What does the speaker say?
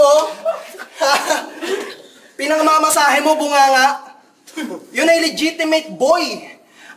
mo, pinangmamasahe mo bunganga. Yun ay legitimate boy.